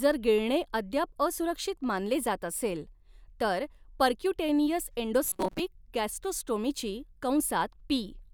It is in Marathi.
जर गिळणे अद्याप असुरक्षित मानले जात असेल, तर पर्क्यूटेनियस एंडोस्कोपिक गॅस्ट्रोस्टोमीची कंसात पी.